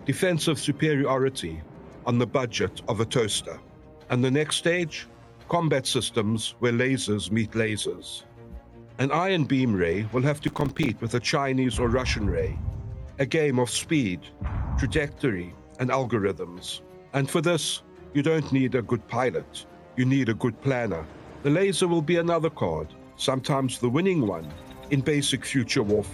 Defensive superiority on the budget of a toaster. And the next stage? Combat systems where lasers meet lasers. An iron beam ray will have to compete with a Chinese or Russian ray. A game of speed, trajectory, and algorithms. And for this, you don't need a good pilot, you need a good planner. The laser will be another card, sometimes the winning one, in basic future warfare.